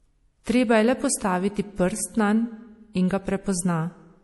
Treba je le postaviti prst nanj in ga prepozna.